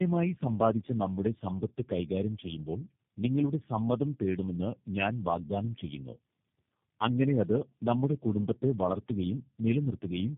ന്യായമായി സമ്പാദിച്ച നമ്മുടെ സമ്പത്ത് കൈകാര്യം ചെയ്യുമ്പോൾ നിങ്ങളുടെ സമ്മതം തേടുമെന്ന് ഞാൻ വാഗ്ദാനം ചെയ്യുന്നു, അങ്ങനെ അത് നമ്മുടെ കുടുംബത്തെ വളർത്തുകയും നിലനിർത്തുകയും